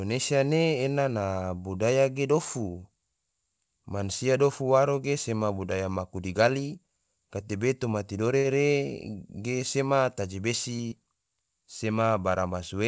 indonesia ne, ena na budaya ge dofu, mansia dofu waro ge sema budaya maku digali, gatebe toma tidore re ge sema taji besi, sema baramasueng,